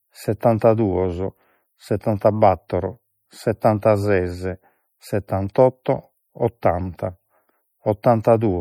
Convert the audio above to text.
settantaduos settantabattor settantases settantotto ottanta ottantaduos